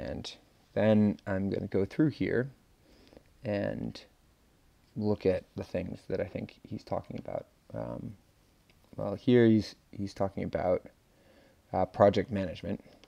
And then I'm going to go through here and look at the things that I think he's talking about. Um, well, here he's, he's talking about uh, project management